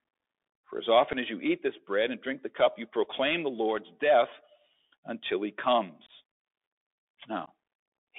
For as often as you eat this bread and drink the cup, you proclaim the Lord's death until he comes. Now,